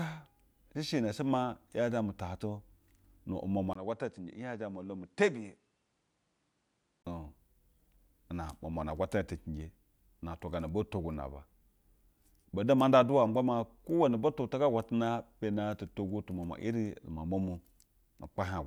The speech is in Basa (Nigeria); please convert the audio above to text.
ata she she iyi ne she maa yaga ame tuhajtu nu umwanwa na agwatana tenjɛ. Ni iyaje ame-olom tebiye na atwa gaa na boo ntaghu na aba ibɛ da ama nda aduwa magba maa kwo woni butu butu kwa agwatana pena a-j tulugwu tu mwamwa in umwamwa mu. Na ukpahie